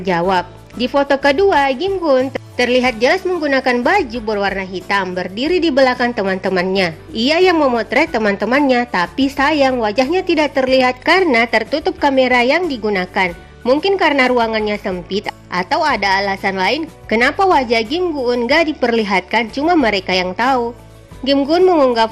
terjawab. Di foto kedua, Kim Gun terlihat jelas menggunakan baju berwarna hitam berdiri di belakang teman-temannya. Ia yang memotret teman-temannya, tapi sayang wajahnya tidak terlihat karena tertutup kamera yang digunakan. Mungkin karena ruangannya sempit atau ada alasan lain kenapa wajah Kim Guun gak diperlihatkan cuma mereka yang tahu. Kim mengunggah